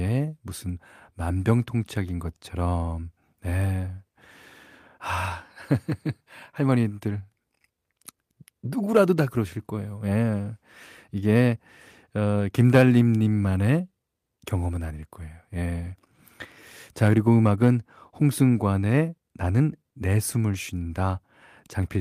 게 무슨 만병통치약인 것처럼 네 아, 할머니들 누구라도 다 그러실 거예요. 예. 이게, 어, 김달림님만의 경험은 아닐 거예요. 예. 자, 그리고 음악은 홍승관의 나는 내 숨을 쉰다.